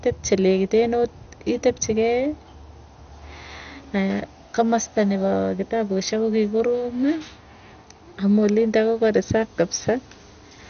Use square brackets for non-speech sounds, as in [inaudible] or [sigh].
itep chelekiten ot itepchikei [hesitation] komasta nepoo kitapusyek kokii koroomi, amuu olindok ko reserve kapsa